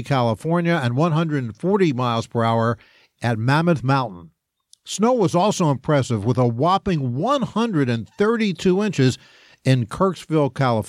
California, and 140 miles per hour at Mammoth Mountain. Snow was also impressive with a whopping 132 inches in Kirksville,